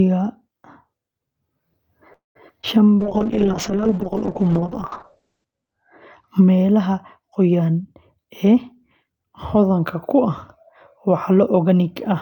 ilaa shaan ilaa sagaal boqol oo ukumo ah meelaha qoyan ee hodanka ku ah walxo organic ah